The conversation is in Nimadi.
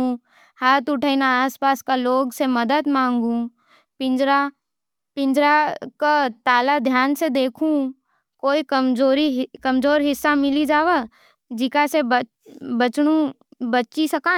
हाथ उठाके आस-पास के लोगों से मदद मांगूं। पिंजरे रो ताला ध्यान सै देखूं, कोई कमजोर हिस्सा मिल जावै, जिणसें बचाव मिल सके।